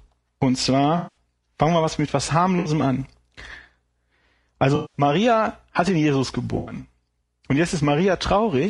Und zwar fangen wir was mit was harmlosem an. Also Maria hat den Jesus geboren. Und jetzt ist Maria traurig,